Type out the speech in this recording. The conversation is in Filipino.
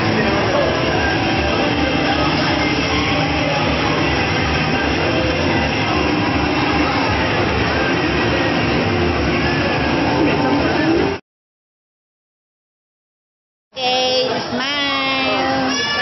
Miles.